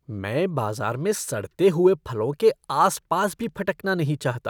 मैं बाज़ार में सड़ते हुए फलों के आस पास भी फटकना नहीं चाहता।